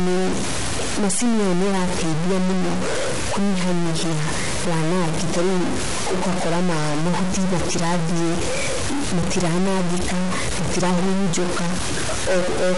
nĩ macini ĩyo nĩ ĩrataithia mũno kũnyihanyihia wanangi, ta rĩu ũgakora mahuti matirathiĩ, matiranangĩka, matirahurunjũka o